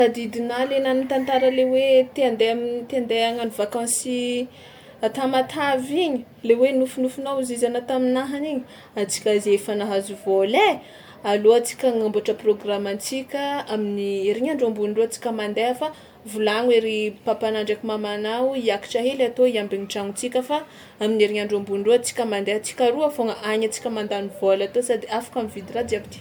Tadidinà le anà nitantara le hoe te handeha am- te handeha hagnano vakansy à Tamatave igny, le hoe nofinofinao hozizy anao taminaha n'igny? Antsika izay efa nahazo vôla e, alô antsika agnamboatra prôgramantsika amin'ny herignandro ambony rô antsika mandeha fa volagno ery papanao ndraiky mamanao hiakatra hely atô hiambina ny tranontsika fa amin'ny herignandro ambony rô atsika mandeha antsika roa foagna any antsika mandany vôla tô sady afaka mividy raha jiaby